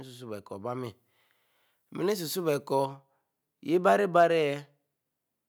bekor empaye nyiu aeyia